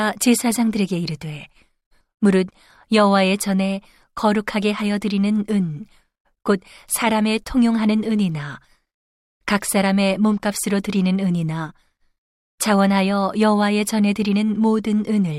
제사장들에게 이르되 무릇 여호와의 전에 거룩하게 하여 드리는 은 곧 사람의 통용하는 은이나 각 사람의 몸값으로 드리는 은이나 자원하여 여호와의 전에 드리는 모든 은을